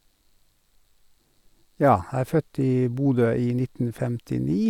Ja, jeg er født i Bodø i nitten femtini.